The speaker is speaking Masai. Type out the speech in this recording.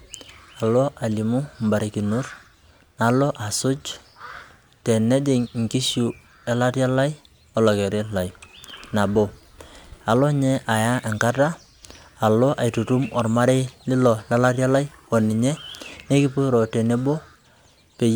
alo alimu mbarikinot nalo asuj tenejing inkishu olatia lai olokeri lai nabo, alo ninye aya enkata aitutum ormarei lilo lolatia lai oninye nikipuo airo tenebo